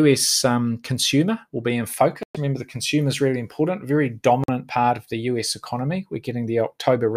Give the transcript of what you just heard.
US um, consumer will be in focus. Remember, the consumer is really important, very dominant part of the US economy. We're getting the October